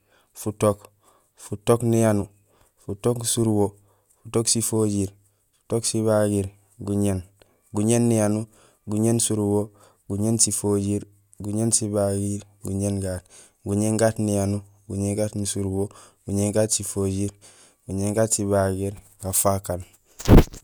futook, futook niyanuur, futook surubo, futook sifojiir, futook sibagiir, guñéén, guñéén niyanuur, guñéén surubo, guñéén sifojiir, guñéén sibagiir, guñéén gaat, guñéén gaat niyanuur, guñéén gaat surubo, guñéén gaat sifojiir, guñéén gaat sibagiir, gafakaan,